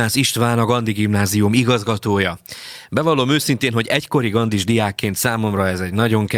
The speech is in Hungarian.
István, a Gandhi Gimnázium igazgatója. Bevallom őszintén, hogy egykori Gandis diákként számomra ez egy nagyon